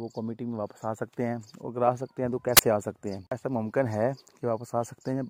वो कमेटी में वापस आ सकते हैं और अगर आ सकते हैं तो कैसे आ सकते हैं ऐसा मुमकिन है कि वापस आ सकते हैं